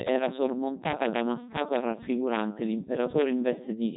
era sormontata da una statua raffigurante l'imperatore in veste di